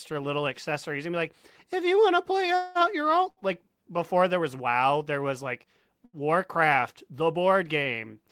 little accessories and be like, if you want to play out your own like before there was WoW, there was like Warcraft, the board game,